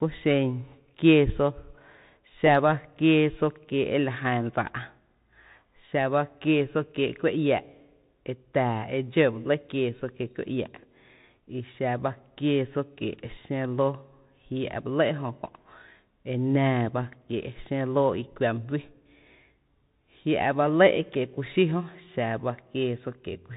kú xen quééso, xa bá queeso kiee’ e la jan ráá’ xa ba queeso kiee0 kuⱥ iⱥⱥ’ e tⱥⱥ e dxó ba lɇ quéeso kiee’ kuⱥ iⱥⱥ’, i xa bá queeso kiee’ xǿ lóó jia’ ba lɇ e jö kö’ e nⱥⱥ ba e jö e kiee’ xǿ lóó i kuⱥ mý fí, jia’ ba lɇ e kiee’ ku xí jö,